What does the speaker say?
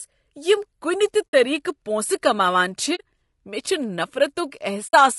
یم کنہ تِہ طریقہٕ پونٛسہٕ کماوان چھ، مےٚ چھ نفرتک احساس